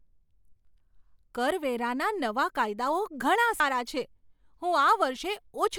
કરવેરાના નવા કાયદાઓ ઘણાં સારા છે! હું આ વર્ષે ઓછો